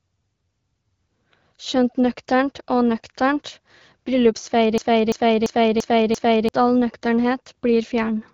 Skjønt nøkternt og nøkternt bryllupsfeiringen at all nøkternhet blir fjern.